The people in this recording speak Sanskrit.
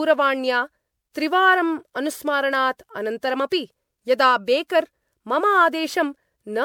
दूरवाण्या त्रिवारं अनुस्मारणात् अनन्तरमपि यदा बेकर् मम आदेशं न